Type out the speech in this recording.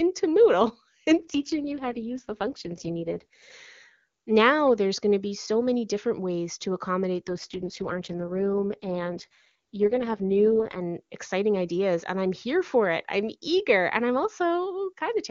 into Moodle and teaching you how to use the functions you needed. Now there's going to be so many different ways to accommodate those students who aren't in the room and you're going to have new and exciting ideas and I'm here for it. I'm eager and I'm also kind of